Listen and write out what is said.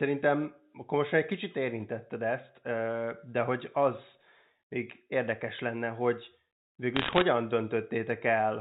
szerintem, akkor most már egy kicsit érintetted ezt, de hogy az még érdekes lenne, hogy végülis hogyan döntöttétek el,